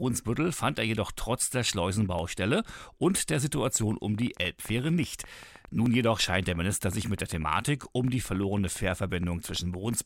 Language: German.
Brunsbüttel fand er jedoch trotz der Schleusenbaustelle und der Situation um die Elbfähre nicht. Nun jedoch scheint der Minister sich mit der Thematik um die verlorene Fährverbindung zwischen Brunsbüttel